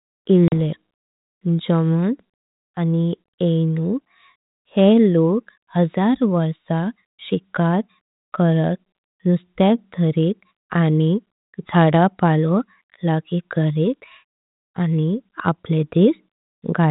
इल्ले जोमन आनी। आयनू हे लोक हजार वर्षा शिकार करत नुस्थेक धरत। आनी झाडा पाळो लागी करत आनी आपला दिस